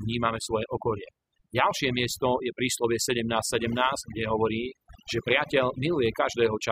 vnímame svoje okolie okolie. Ďalšie miesto je príslovie 17.17, 17, kde hovorí, že priateľ miluje každého